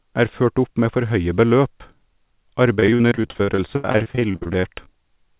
er ført opp med for høye beløp, arbeid under utførelse er feilvurdert.